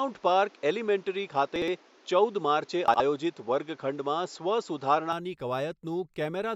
park elementary ખાતે ચૌદ માર્ચે આયોજિત વર્ગખંડમાં સ્વ સુધારણાની કવાયતનું કૅમેરા